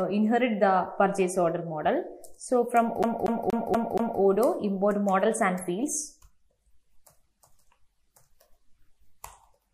uh, inherit the purchase order model so from odoo import models and fields